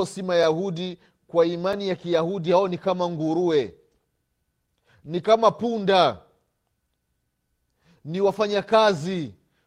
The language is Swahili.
si mayahudi kwa imani ya kiyahudi hao ni kama ngurue ni kama punda ni wafanyakazi